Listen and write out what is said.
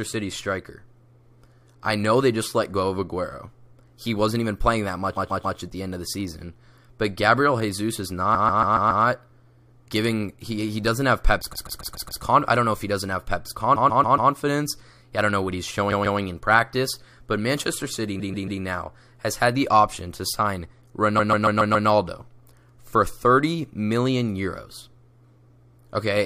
City's striker. I know they just let go of Aguero. He wasn't even playing that much at the end of the season but Gabriel Jesus is not giving he he doesn't have Pep's con I don't know if he doesn't have Pep's confidence. I don't know what he's showing in practice, but Manchester City now has had the option to sign Ronaldo for 30 million euros. Okay,